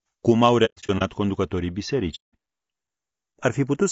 Cum au reacționat conducătorii bisericii? Ar fi putut să